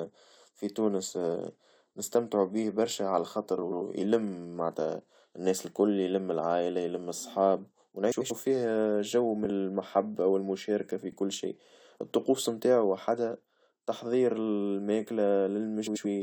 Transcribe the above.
في تونس نستمتع به برشا، على خاطر يلم معنتها الناس الكل يلم العائلة يلم الصحاب، ونعيش فيه جو من المحبة والمشاركة في كل شيء الطقوس متاعو حدا تحضير الماكلا للمشوي